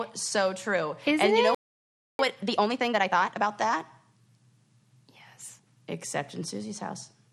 so true. Isn't and you know what? The only thing that I thought about that? Yes. Except in Susie's house.